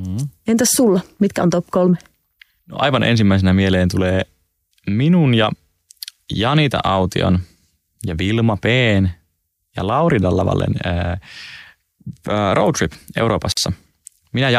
Mm. Entäs sulla? Mitkä on top kolme? No aivan ensimmäisenä mieleen tulee minun ja Janita Aution ja Vilma Peen ja Lauri Dallavallen äh, äh, roadtrip Euroopassa. Minä ja